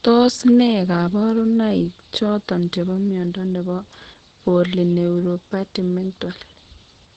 Tos nee kabarunaik choton chebo mnyondo nebo Polyneuropathy mental ?